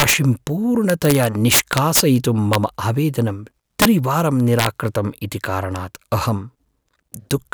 राशिं पूर्णतया निष्कासयितुं मम आवेदनं त्रिवारं निराकृतम् इति कारणात् अहं दुःखम्